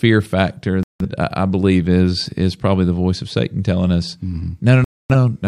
fear factor that I believe is is probably the voice of Satan telling us, mm-hmm. no, no, no,